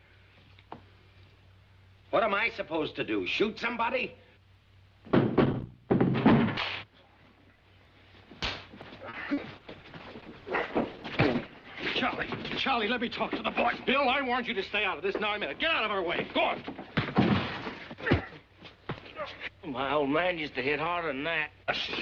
What am I supposed to do, shoot somebody? Charlie, Charlie, let me talk to the boy. Bill, I warned you to stay out of this. Now I'm in it. Get out of our way. Go on. My old man used to hit harder than that. shut